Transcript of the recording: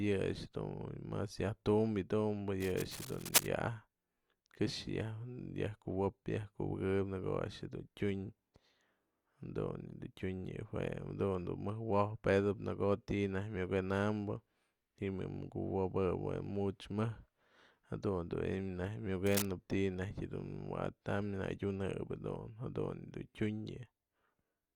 yë a'ax dun mas yajtum yëdumbë yë a'ax dun wyap këxë yaj mkuwop yaj kubëkëp në ko'o a'ax dun tyun jadun yë dun tyun yë jue, jadun dun mëjwojpedëp në ko'o ti'inaj myokjenambë ji'im yë mkuwopëp më yë much mëjkë jadun du naj miojenëp ti'i najk tu wa'atam në adyunëjedun jadun dun tyun yë.